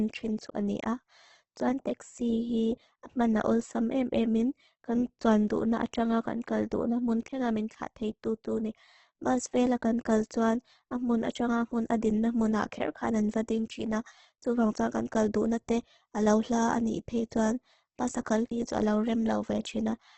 trin tsoa ni a. Tsoan teksi hi apman na ol sam em emin. Kan tsoan duuna achanga kan kal duuna. Mun kenga min khat hei tutuuni. Bas vela kan kal tsoan. Amun achanga hun adina. Mun akher kanan vading tsuina. Suvang tsoa kan kal duuna te alawla ani pe tsoan. Bas akal ni tsoa alawrem lau ve tsuina.